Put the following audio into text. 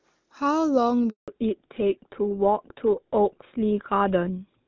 how long it take to walk to Oxley Garden